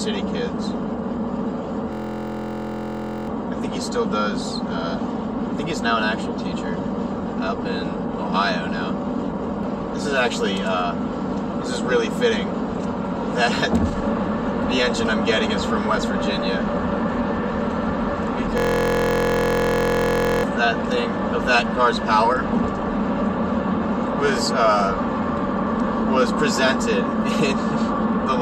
city kids think he still does. Uh, I think he's now an actual teacher up in Ohio now. This is actually uh, this is really fitting that the engine I'm getting is from West Virginia because of that thing of that car's power was uh, was presented in the